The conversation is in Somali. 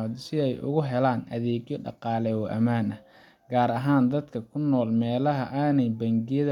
si ay ugu helaan adeegyo dhaqaale oo ammaan ah, gaar ahaan dadka ku nool meelaha aanay bangiyada